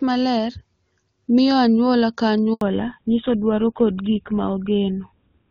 maler miyo anyuola ka anyuola nyiso dwaro kod gik ma ogeno,